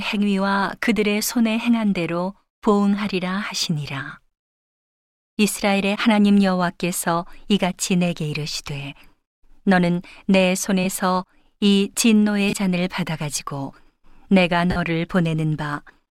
행위와 그들의 손에 행한 대로 보응하리라 하시니라. 이스라엘의 하나님 여호와께서 이같이 내게 이르시되 너는 내 손에서 이 진노의 잔을 받아 가지고 내가 너를 보내는 바